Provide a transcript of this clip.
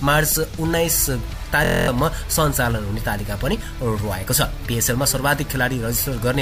March उन्नाइस तारिकसम्म सञ्चालन हुने तालिका पनि रहेको छ पिएसएलमा सर्वाधिक खेलाडी रजिस्टर गर्नेमा